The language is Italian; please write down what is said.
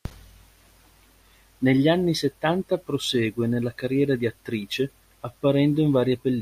Negli anni settanta prosegue nella carriera di attrice apparendo in varie